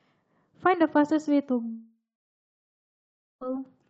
find the fastest way to Temple